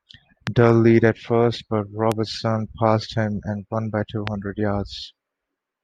Dull led at first, but Robertson passed him and won by two hundred yards.